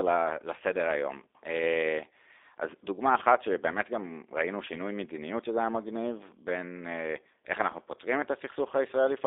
לסדר היום. אה, אז דוגמה אחת שבאמת גם ראינו שינוי מדיניות שזה היה מגניב, בין אה, איך אנחנו פותרים את הסכסוך הישראלי-פלסטיני,